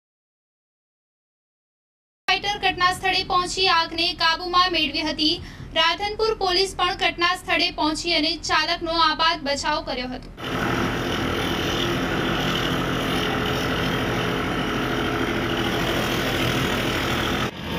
fighter ઘટના સ્થળે પહોંચી આગને કાબૂમાં મેળવી હતી રાધનપુર પોલીસ પણ ઘટના સ્થળે પહોંચી અને ચાલકનો આબાદ બચાવ કર્યો હતો